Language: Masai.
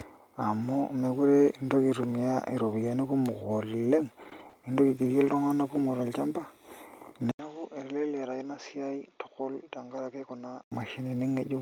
amu meekure ake intoki aitumiaa iropiyiani kumok oleng' igira aigerie iltung'anak kumok tolchamba neeku eteleliaa taa ina siai tukul tenkaraki kuna mashinini ng'ejuko